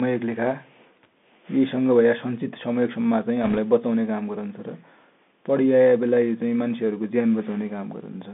समयकी लेखा ये संग भया संचित समयसम्मकी लेखा हमलाई बचुन्या काम गरुन्छ र पडिआया वेला यो चाही मान्सुनको ज्यान वचुन्या काम गरुन्छ